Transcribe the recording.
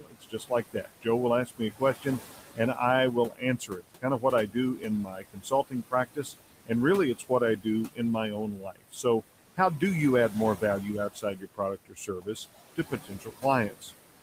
it's just like that. Joe will ask me a question and I will answer it. It's kind of what I do in my consulting practice, and really it's what I do in my own life. So, how do you add more value outside your product or service to potential clients?